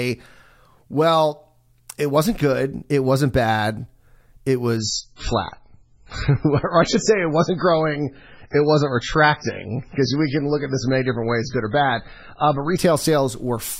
Well, it wasn't good. It wasn't bad. It was flat. or I should say, it wasn't growing. It wasn't retracting because we can look at this in many different ways, good or bad. Uh, but retail sales were